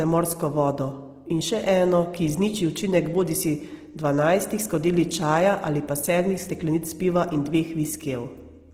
morsko vodo, in še eno, ki izniči učinek bodisi dvanajstih skodelic čaja ali pa sedmih steklenic piva in dveh viskijev.